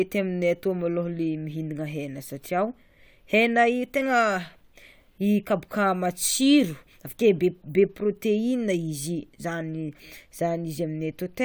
mety aminay tô malôha le mihinana hena satria o hena io tegna i kabaka matsiro avekeo be prôteina izy i zany zany izy aminay tô